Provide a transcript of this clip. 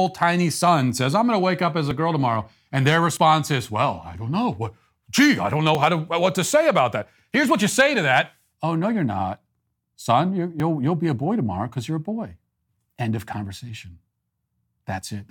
tiny son says, I'm going to wake up as a girl tomorrow. And their response is, Well, I don't know. What, gee, I don't know how to, what to say about that. Here's what you say to that Oh, no, you're not. Son, you, you'll, you'll be a boy tomorrow because you're a boy. End of conversation. That's it.